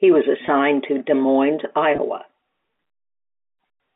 he was assigned to Des Moines, Iowa.